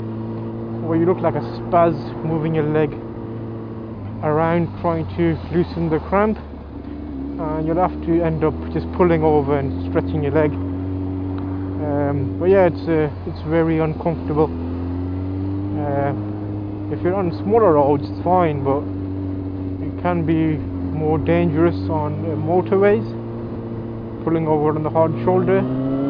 or you look like a spaz moving your leg around trying to loosen the cramp, and you'll have to end up just pulling over and stretching your leg. Um, but yeah, it's uh, it's very uncomfortable. Uh, if you're on smaller roads, it's fine, but it can be more dangerous on uh, motorways, pulling over on the hard shoulder.